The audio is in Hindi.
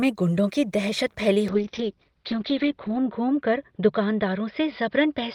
में गुंडों की दहशत फैली हुई थी, क्योंकि वे घूम घूमकर दुकानदारों से ज़बरन पैसे